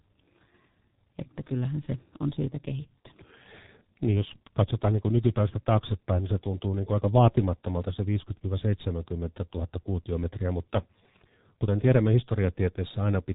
että kyllähän se on siitä kehittynyt. Niin jos katsotaan niin nykypäivästä taaksepäin, niin se tuntuu niin aika vaatimattomalta se 50-70 000 kuutiometriä, mutta kuten tiedämme historiatieteessä, aina